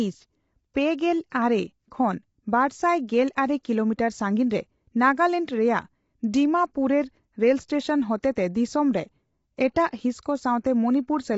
ᱮᱱᱹᱮᱭᱤᱪᱼ᱓᱙ ᱠᱷᱚᱱ ᱵᱟᱨᱥᱟᱭ ᱜᱮᱞ ᱢᱚᱲᱮ ᱠᱤᱞᱳᱢᱤᱴᱟᱨ ᱥᱟᱹᱜᱤᱧ ᱨᱮ ᱱᱟᱜᱟᱞᱮᱱᱰ ᱨᱮᱭᱟᱜ ᱰᱤᱢᱟᱯᱩᱨᱮᱨ ᱨᱮᱞ ᱥᱴᱮᱥᱚᱱ ᱦᱚᱛᱮ ᱛᱮ ᱫᱤᱥᱚᱢ ᱨᱮ ᱮᱴᱟᱜ ᱦᱤᱸᱥ ᱠᱚ ᱥᱟᱶᱛᱮ ᱢᱚᱱᱤᱯᱩᱨ